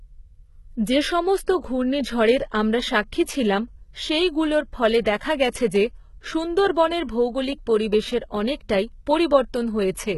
যে সমস্ত ঘূর্ণিঝড়ের আমরা সাক্ষী ছিলাম, সেইগুলোর ফলে দেখা গেছে যে, সুন্দরবনের ভৌগোলিক পরিবেশের অনেকটাই পরিবর্তন হয়েছে।